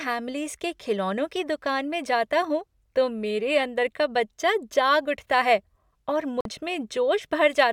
Hamleys के खिलौनों की दुकान में जाता हूँ तो मेरे अंदर का बच्चा जाग उठता है और मुझ में जोश भर जाता